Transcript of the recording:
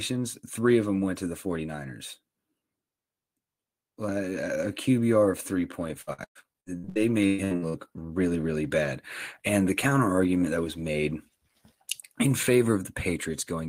three of them went to the 49ers. A QBR of 3.5. They made him look really, really bad. And the counter argument that was made in favor of the Patriots going